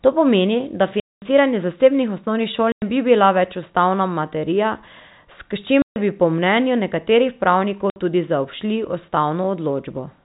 To pomeni, da financiranje zasebnih osnovnih šol ne bi bila več ustavna materija, s čimer bi po mnenju nekaterih pravnikov tudi zaobšli ustavno odločbo.